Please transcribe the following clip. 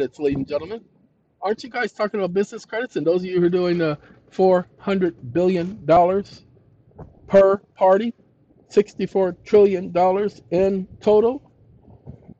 credits ladies and gentlemen aren't you guys talking about business credits? And those of you who are doing the four hundred billion dollars per party, sixty-four trillion dollars in total.